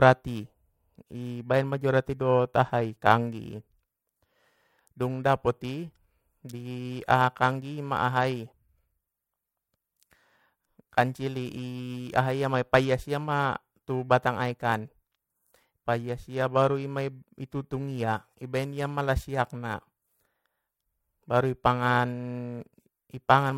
jorat i- i baen ma jorat i dohot ahai, kahanggi i dung dapot i aha kahanggi i ma aha i, kancil i aha ia ma i paias ia ma tu batang aek an, i paias ia baru ima i tutung ia i baen ia ma lasiakna baru i pangan i pangan